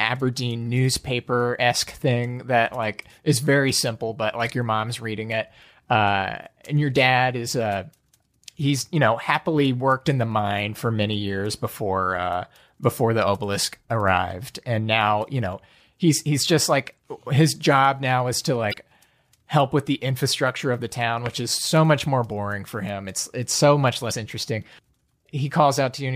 Aberdeen newspaper esque thing that like is very simple, but like your mom's reading it, uh, and your dad is uh he's you know happily worked in the mine for many years before uh, before the obelisk arrived, and now you know he's he's just like his job now is to like help with the infrastructure of the town, which is so much more boring for him. It's it's so much less interesting. He calls out to you and